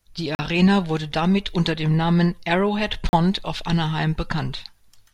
Die Arena wurde damit unter dem Namen "Arrowhead Pond of Anaheim" bekannt.